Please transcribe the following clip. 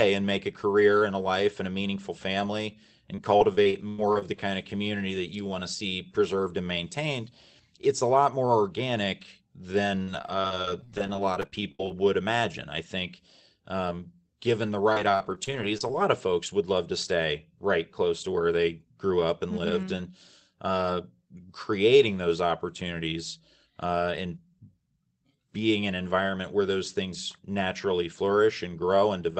and make a career and a life and a meaningful family and cultivate more of the kind of community that you want to see preserved and maintained. It's a lot more organic than uh, than a lot of people would imagine. I think um, given the right opportunities, a lot of folks would love to stay right close to where they grew up and mm-hmm. lived, and uh, creating those opportunities uh, and being an environment where those things naturally flourish and grow and